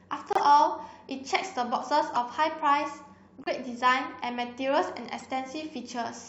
after all it checks the boxes of high price great design and materials and extensive features